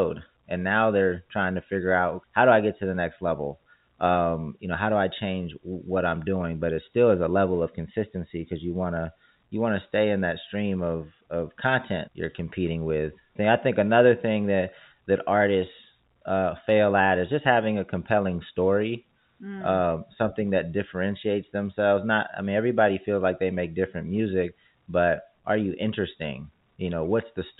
and now they're trying to figure out how do i get to the next level um, you know how do i change what i'm doing but it still is a level of consistency because you want to you want to stay in that stream of of content you're competing with. I think another thing that that artists uh, fail at is just having a compelling story, mm. uh, something that differentiates themselves. Not, I mean, everybody feels like they make different music, but are you interesting? You know, what's the